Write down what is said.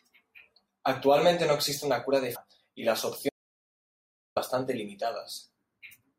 Actualmente no existe una cura definitiva y las opciones bastante limitadas.